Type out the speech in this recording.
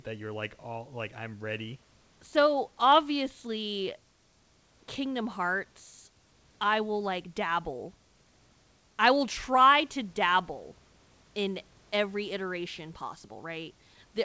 that you're like all oh, like I'm ready? So obviously, Kingdom Hearts. I will like dabble. I will try to dabble in every iteration possible, right? There,